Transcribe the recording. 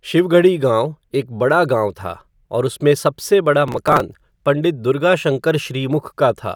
शिव गढ़ी गाँव, एक बड़ा गाँव था, और उसमें सबसे बड़ा मकान, पण्डित दुर्गाशङ्कर श्रीमुख का था